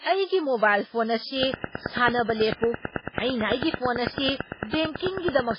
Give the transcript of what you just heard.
ꯑꯩꯒꯤ mobile phone ꯑꯁꯤ ꯁꯥꯟꯅꯕ ꯂꯦꯞꯄꯨ꯫ ꯑꯩꯅ ꯑꯩꯒꯤ ꯐꯣꯟ ꯑꯁꯤ ꯕꯦꯡꯀꯤꯡꯒꯤꯗꯃꯛ